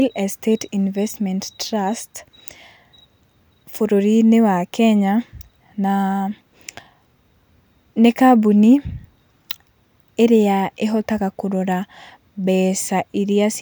Estate Investment Trusts bũrũri-inĩ wa Kenya, na nĩ kambuni ĩrĩa ĩhotaga kũrora mbeca iria